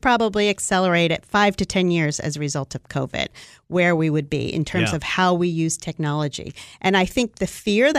probably accelerated 5 to 10 years as a result of COVID where we would be in terms yeah. of how we use technology. And I think the fear